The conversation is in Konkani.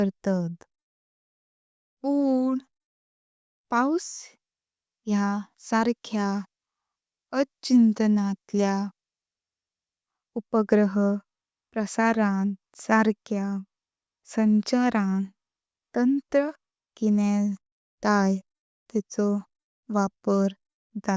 करतत, पण पावस ह्या सारक्या अडचणींतल्या उपग्रह प्रसारण सारक्या संचारण तंत्र गिण्यांतय तेको वापर